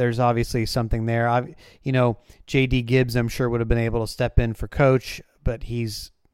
there's obviously something there. I, you know, J.D. Gibbs, I'm sure would have been able to step in for coach, but he's